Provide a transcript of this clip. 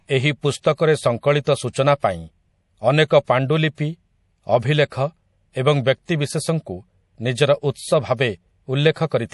ଏହି ପୁସ୍ତକରେ ସଂକଳିତ ସୂଚନା ପାଇଁ ଅନେକ ପାଣ୍ଡୁଲିପି, ଅଭିଲେଖ ଏବଂ ବ୍ୟକ୍ତିବିଶେଷଙ୍କୁ ନିଜର ଉତ୍ସ ଭାବେ ଉଲ୍ଲେଖ କରିଥିଲେ